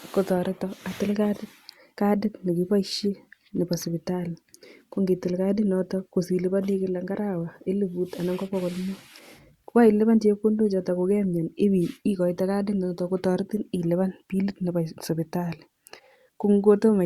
atil kadit, kadit nekipoishe nebo sipitali, ko ngitil kadinoto ko silipani kila arawa elput anan ko bokol muut. Ko kailipani chepkondochoto ko kemian ikoite kadinoto kotoretin ilipan bilit nebo sipitali , ko ngotomo